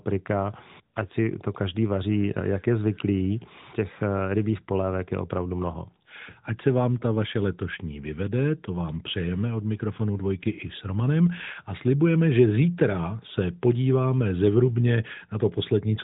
paprika. Ať si to každý vaří, jak je zvyklý, těch eh, rybích polévek je opravdu mnoho. Ať se vám ta vaše letošní vyvede, to vám přejeme od mikrofonu dvojky i s Romanem a slibujeme, že zítra se podíváme zevrubně na to poslední, co